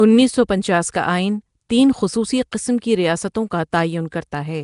اُنیس سو پنچاس کا آئین تین خصوصی قسم کی ریاستوں کا تعین کرتا ہے۔